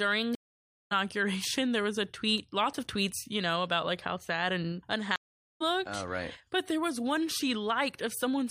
during inauguration, there was a tweet, lots of tweets, you know, about like how sad and unhappy looked. Oh, right. But there was one she liked of someone